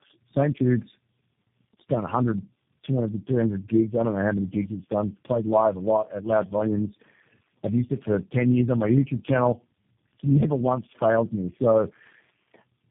Same tubes, it's done 100, 200, 300 gigs. I don't know how many gigs it's done. It's played live a lot at loud volumes. I've used it for 10 years on my YouTube channel. It's never once failed me. So